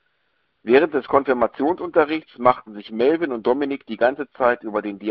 Während des Konfirmationsunterrichts machten sich Melvin und Dominik die ganze Zeit über den